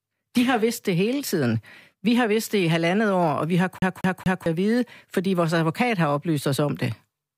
De har vidst det hele tiden. Vi har vidst det i halvandet år, og vi har kun at vide, fordi vores advokat har oplyst os om det.